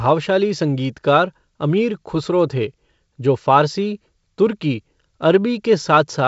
प्रभावशाली संगीतकार अमीर खुसरो थे, जो फ़ारसी, तुर्की, अरबी के साथ साथ